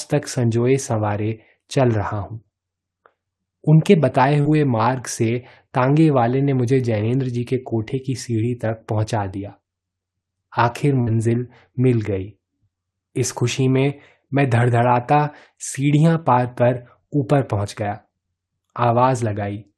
तक संजोए संवारे चल रहा हूँ उनके बताए हुए मार्ग से तांगे वाले ने मुझे जैनेन्द्र जी के कोठे की सीढ़ी तक पहुंचा दिया आखिर मंजिल मिल गई इस खुशी में मैं धड़धड़ाता सीढ़ियां पार कर ऊपर पहुंच गया आवाज लगाई